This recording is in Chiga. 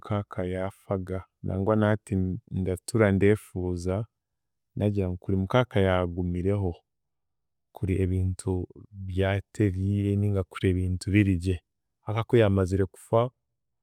mukaaka yaafaga, nangwa na hati ni- ndatuura ndefuuza ndagira ngu kuri mukaaka yaagumireho, kuri ebintu byateriire ninga kuri ebintu birigye ahaku kuyamazire kufa